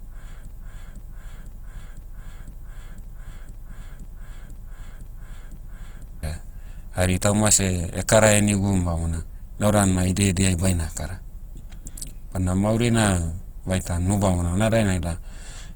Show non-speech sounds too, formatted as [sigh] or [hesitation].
karaia. Hari tauma seh [hesitation] kara henigum bamona, lau dan ma idia ediai baina kara. Bana mauri na, vaitan nubamona una dainai da,